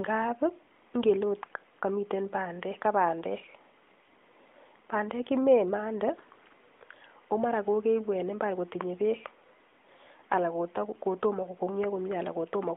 ngap ngele oot ka bandek, bandek ye memande o mara kokeibu en mbar kotinye beek ala kotomo kogonyo komie ala kotomo